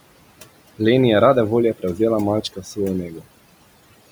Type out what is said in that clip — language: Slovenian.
Leni je rade volje prevzela malčka v svojo nego.